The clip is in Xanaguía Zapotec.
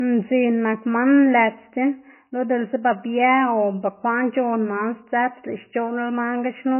mdzin nak man nlëtsc̲h̲e lo diꞌltse ba bië o bakwaꞌn c̲h̲on man sdzëts lëꞌ xc̲h̲oꞌnla manga